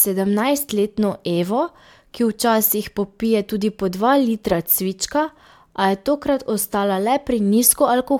sedemnajstletno Evo, ki včasih popije tudi po dva litra cvička, a je tokrat ostala le pri nizkoalkoholni